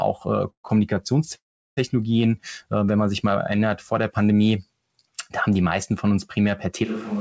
auch äh, Kommunikationstechnologien. Äh, wenn man sich mal erinnert, vor der Pandemie da haben die meisten von uns primär per Telefon oder per Mail kommuniziert.